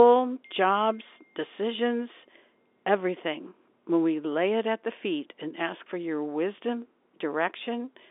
jobs, decisions, everything. When we lay it at the feet and ask for your wisdom, direction,